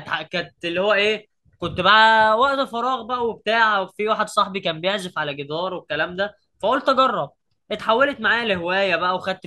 اتح- كانت اللي هو ايه كنت بقى وقت فراغ بقى وبتاع وفي واحد صاحبي كان بيعزف على جدار والكلام ده فقلت اجرب اتحولت معايا لهواية بقى وخدت